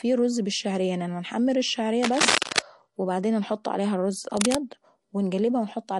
وفي رز بالشعرية ان انا نقلب الشعرية بس وبعدين نحط عليها الرز ابيض، ونقلبها ونحط